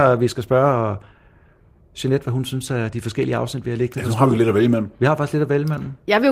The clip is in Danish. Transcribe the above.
at vi skal spørge øh, Jeanette, hvad hun synes af de forskellige afsnit, vi har liggende. Ja, nu har vi lidt at vælge imellem. Vi har faktisk lidt at vælge imellem. Jeg vil jo